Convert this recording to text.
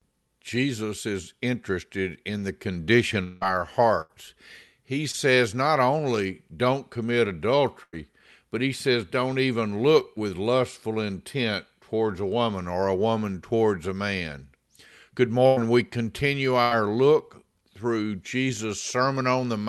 Jesus is interested in the condition our hearts. He says not only don't commit adultery, but he says don't even look with lustful intent towards a woman or a woman towards a man. Good morning. We continue our look through Jesus' Sermon on the